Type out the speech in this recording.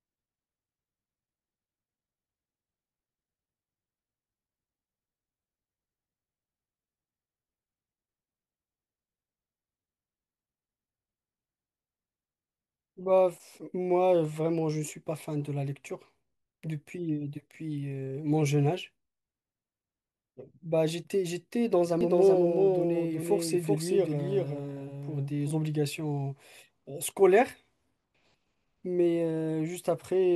Bah, f- moi vraiment je ne suis pas fan de la lecture depuis depuis euh, mon jeune âge. Bah, j'étais j'étais dans un moment donné forcé de lire euh, pour des obligations euh, scolaires, mais euh, juste